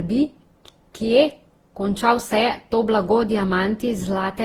kje konča vse to blago, diamanti, zlate